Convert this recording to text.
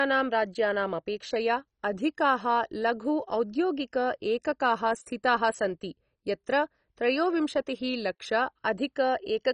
राज्यानाम् अपेक्षया अधिकाः लघु औद्योगिक एककाः स्थिताः सन्ति, यत्र त्रयोविंशतिः लक्ष अधिक